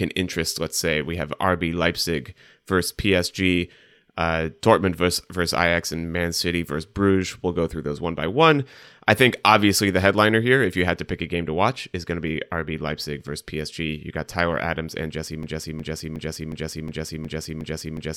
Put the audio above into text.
interest, let's say. We have RB Leipzig versus PSG, uh, Dortmund versus, versus Ajax, and Man City versus Bruges. We'll go through those one by one. I think obviously the headliner here, if you had to pick a game to watch, is going to be RB Leipzig versus PSG. You got Tyler Adams and Jesse